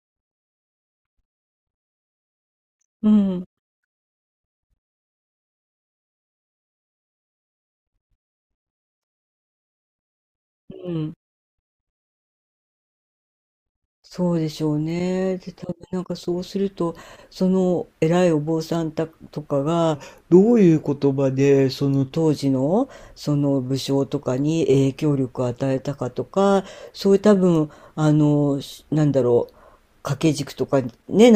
うんうんそうでしょうね。で、多分なんかそうすると、その偉いお坊さんたとかが、どういう言葉で、その当時の、その武将とかに影響力を与えたかとか、そういう多分、あの、しなんだろう、掛け軸とか、ね、